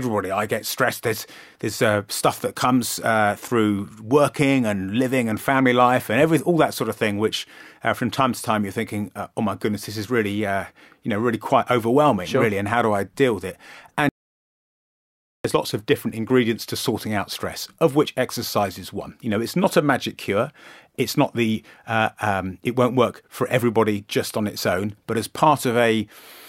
everybody, I get stressed. There's there's uh, stuff that comes uh, through working and living and family life and every all that sort of thing. Which uh, from time to time you're thinking, uh, oh my goodness, this is really uh, you know really quite overwhelming, sure. really. And how do I deal with it? And there's lots of different ingredients to sorting out stress, of which exercise is one. You know, it's not a magic cure. It's not the uh, um, it won't work for everybody just on its own, but as part of a